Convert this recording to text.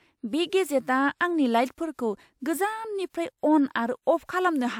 बे गेजेटआ आंनि लाइटफोरखौ गोजाननिफ्राय अन आरो अफ खालामनो